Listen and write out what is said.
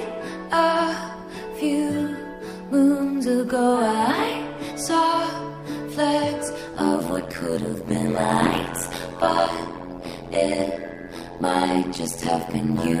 a few moons ago I saw flecks of what could have been lights But it might just have been